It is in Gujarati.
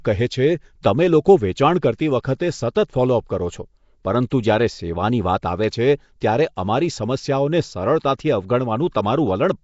કહે છે, તમે લોકો વેચાણ કરતી વખતે સતત ફોલો અપ કરો છો પરંતુ જ્યારે સેવાની વાત આવે છે, ત્યારે અમારી સમસ્યાઓને સરળતાથી અવગણવાનું તમારું વલણ